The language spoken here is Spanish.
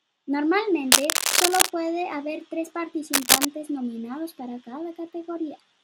Normalmente, sólo puede haber tres participantes nominados para cada categoría.